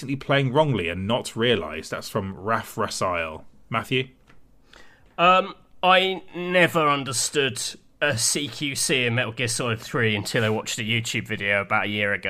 playing wrongly and not realised? That's from Raf Rasail. Matthew? Um, I never understood a CQC in Metal Gear Solid 3 until I watched a YouTube video about a year ago.